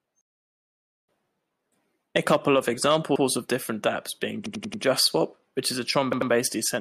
A couple of examples of different dApps being JustSwap, which is a Tron based